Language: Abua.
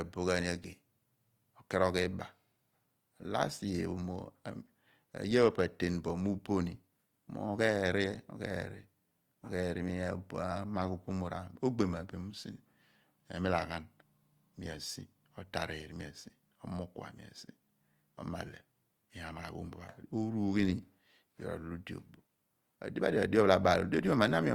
boh ghan ni agey, okerogh iba pho last year pho a year pho opo aten bo mi aboh ni, mi ugher ni, mi anaghogh bumor ami, ogberma bin mi umagh ni emilayhon mi asi, otori. mi asi, omokwa mi asi ka oomo pho abich uruughi ni ku you boh loor di rezhghi cho di umar